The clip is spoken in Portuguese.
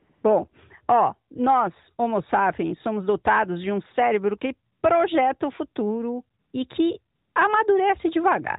Bom, ó, nós, Homo sapiens, somos dotados de um cérebro que projeta o futuro e que amadurece devagar.